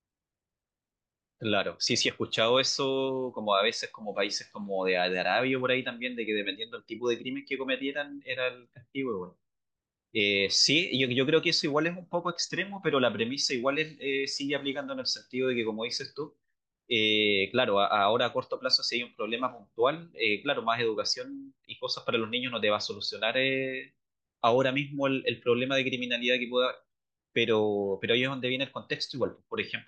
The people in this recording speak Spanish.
Claro, sí, sí, he escuchado eso, como a veces como países como de, de Arabia por ahí también, de que dependiendo del tipo de crimen que cometieran era el castigo, Eh, sí, yo, yo creo que eso igual es un poco extremo, pero la premisa igual es, eh, sigue aplicando en el sentido de que, como dices tú, eh, claro, a- ahora a corto plazo si hay un problema puntual, eh, claro, más educación y cosas para los niños no te va a solucionar eh, ahora mismo el, el problema de criminalidad que pueda haber, pero, pero ahí es donde viene el contexto igual. pues, Por ejemplo,